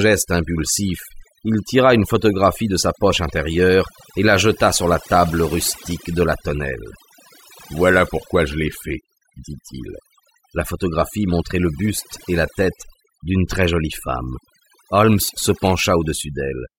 geste impulsif, il tira une photographie de sa poche intérieure et la jeta sur la table rustique de la tonnelle. Voilà pourquoi je l'ai fait, dit-il. La photographie montrait le buste et la tête d'une très jolie femme. Holmes se pencha au-dessus d'elle.